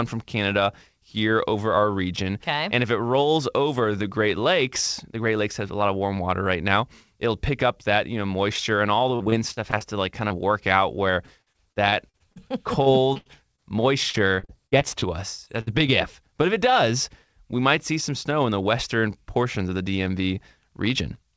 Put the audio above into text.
from Canada here over our region. Okay. And if it rolls over the Great Lakes, the Great Lakes has a lot of warm water right now. It'll pick up that, you know, moisture and all the wind stuff has to like kind of work out where that cold moisture gets to us. That's a big if. But if it does, we might see some snow in the western portions of the DMV region.